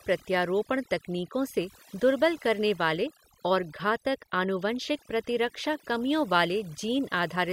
प्रत्यारोपण तकनीकों से दुर्बल करने वाले और घातक आनुवंशिक प्रतिरक्षा कमियों वाले जीन आधारित